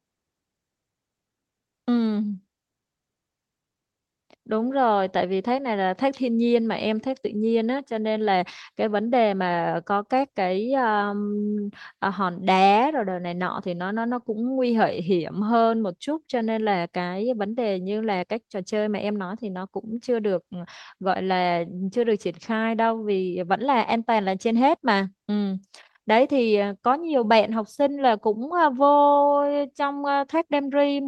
ừ Đúng rồi, tại vì thác này là thác thiên nhiên mà em thác tự nhiên á, cho nên là cái vấn đề mà có các cái um, à, hòn đá rồi đồ này nọ thì nó nó nó cũng nguy hại hiểm hơn một chút, cho nên là cái vấn đề như là các trò chơi mà em nói thì nó cũng chưa được gọi là chưa được triển khai đâu vì vẫn là an toàn là trên hết mà. Ừ. Đấy thì à, có nhiều bạn học sinh là cũng à, vô trong à, thác Đam Ri